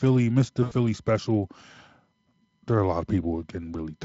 Philly, Mister Philly Special. There are a lot of people getting really